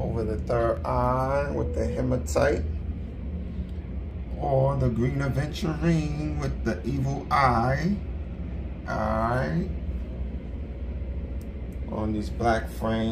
over the third eye with the hematite or the green aventurine with the evil eye. Alright. On these black frames.